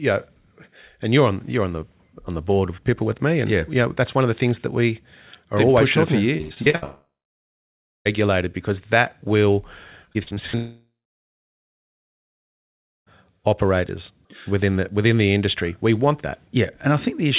you know, and you're on you're on the on the board of people with me, and yeah, you know, that's one of the things that we are Been always talking. For years. Yeah, regulated because that will give some operators within the within the industry. We want that. Yeah, and I think the